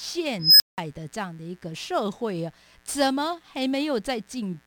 现代的这样的一个社会啊，怎么还没有在进